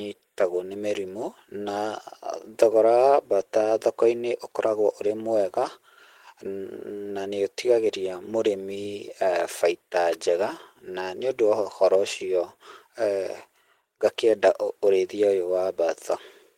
cinyitagwo nĩ mĩrimũ, na thogora wa mbata thoko-inĩ ũkoragwo ũrĩ mwega na nĩũtigagĩria mũrĩmi bainda njega na nĩ ũndũ wa ũhoro ũcio eeh ngakĩenda ũrĩithia ũyũ wa mbata.